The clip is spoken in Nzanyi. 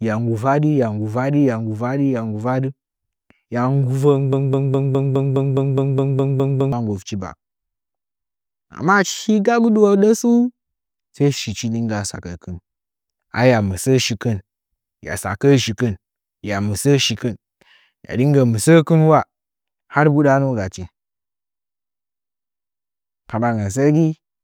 nggɨvwadɨ hiya nggɨvwadɨ hiya nggivwadɨ hiya nggɨvo nggɨvo mab nggɨvchi ba amma achi he gagu dɨhoɗa sai shichi ringga gəkɨn aya mɨsə’ə shikɨn hiya tsakə’ə shikɨn hiya misə’ə shikin miya ringgə mɨsə’əkin wa har mbudanugachi kambangən səə gi.